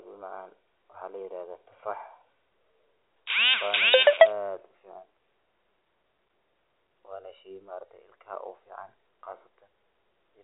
u macaan waxa la yiraahdaa tufaax.